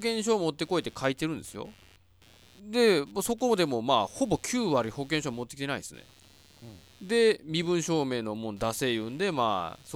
険証持ってこいって書いてるんですよ。で、そこでもまあ、ほぼ9割保険証持ってきてないですね。うん、で、身分証明のもん出せ言うんで、まあ、そ